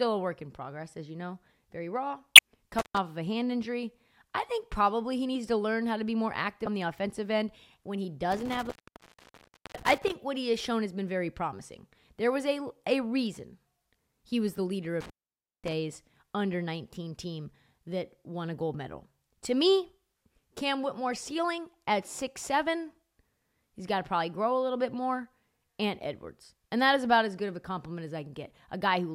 a work in progress, as you know, very raw, coming off of a hand injury. I think probably he needs to learn how to be more active on the offensive end when he doesn't think what he has shown has been very promising. There was a, a reason he was the leader of USA's under 19 team that won a gold medal. To me, Cam Whitmore ceiling at six seven. He's got to probably grow a little bit more. Ant Edwards. And that is about as good of a compliment as I can get. A guy who